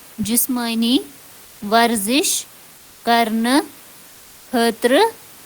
جسمٲنی طور زِیٛادٕ سرگرم روزنہٕ خٲطرٕ